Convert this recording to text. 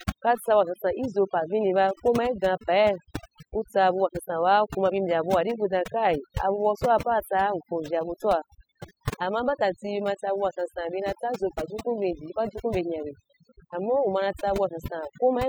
ka tsa wasansan izo pa vini ba, ku ma igan pa’i, utsa bu wasansan wa ku mabi mbya bu wari, ku dan kai abutso waa apa tsa’a nfovya abutso’a. Amma batati ma tsa bu wasansan, be na tsa zan apa-jukun vin, jiji apajukun be nyabe. Amma umana tsabu wasansan ku ma